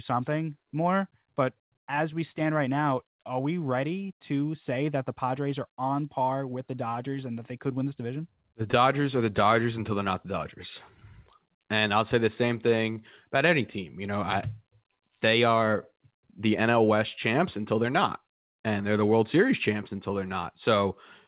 something more. But as we stand right now, are we ready to say that the Padres are on par with the Dodgers and that they could win this division? The Dodgers are the Dodgers until they're not the Dodgers. And I'll say the same thing about any team. You know, I they are the NL West champs until they're not, and they're the World Series champs until they're not. So,